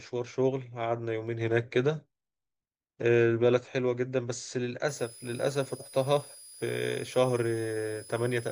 مشوار شغل قعدنا يومين هناك كده آه، البلد حلوة جدا بس للأسف للأسف رحتها في شهر آه، تمانية